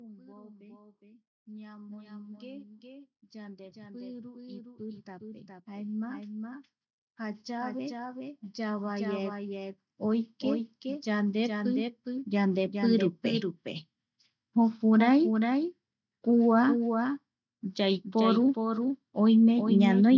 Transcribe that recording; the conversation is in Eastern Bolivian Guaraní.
piru mbove. Yamoingué yandepiru ipitape jaema jayave yavai a oike yandepi yandepirupe jukura, i kua, yaiporu oime ñanoi